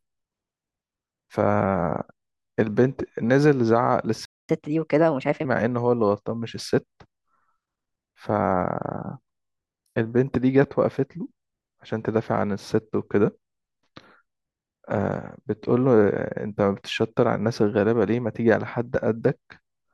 فالبنت نزل زعق للست دي وكده ومش عارف ايه مع ان هو اللي غلطان مش الست ف البنت دي جت وقفت له عشان تدافع عن الست وكده آه بتقول له آه، انت بتشطر على الناس الغلابة ليه ما تيجي على حد قدك